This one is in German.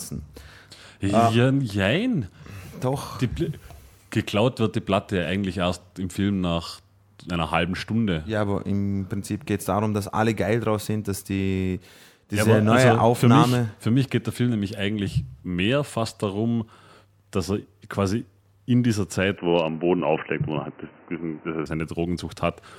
Ganzen. Ah. Ja, jein. Doch. Die, geklaut wird die Platte eigentlich erst im Film nach einer halben Stunde. Ja, aber im Prinzip geht es darum, dass alle geil drauf sind, dass die diese ja, neue also Aufnahme. Für mich, für mich, geht der Film nämlich eigentlich mehr fast darum, dass er quasi in dieser Zeit, wo er am Boden aufschlägt, wo er, hat, dass, dass er seine Drogensucht hat